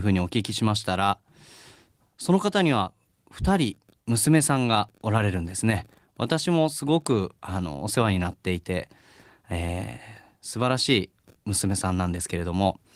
ふうにお聞きしましたら、その方には2人娘さんがおられるんですね。私もすごくあのお世話になっていて、えー、素晴らしい娘さんなんですけれども、